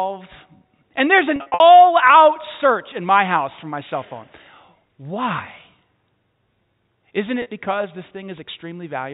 And there's an all-out search in my house for my cell phone. Why? Isn't it because this thing is extremely valuable?